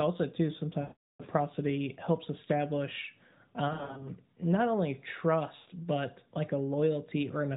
also too sometimes reciprocity helps establish um, not only trust but like a loyalty or an